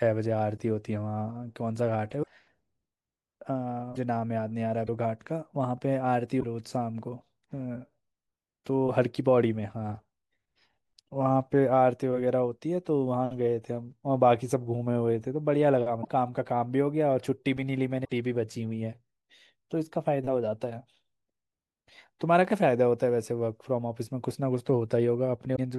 छः बजे आरती होती है वहाँ कौन सा घाट है अ, मुझे नाम याद नहीं आ रहा वो घाट का वहाँ पे आरती रोज शाम को अ, तो हर की पौड़ी में हाँ वहाँ पे आरती वगैरह होती है तो वहाँ गए थे हम और बाकी सब घूमे हुए थे तो बढ़िया लगा काम का काम भी हो गया और छुट्टी भी नहीं ली मैंने छुट्टी भी बची हुई है तो इसका फायदा हो जाता है तुम्हारा क्या फायदा होता है वैसे वर्क फ्रॉम ऑफिस में कुछ ना कुछ तो होता ही होगा अपने ओपिनियंस